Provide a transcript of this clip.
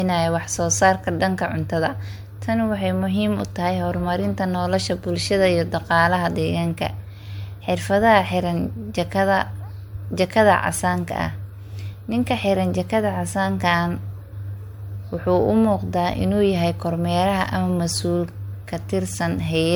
wax sosarka danka cuntada, tan waxay muxiim utaxay xormarinta nolasha bulshada iyo daqalaxa deganka, xirfada xiraan jakada casanka ah, ninka hiran jakada casanka ah, wuxu umugda inu yaxay kormeraha ama masuul katirsan heyada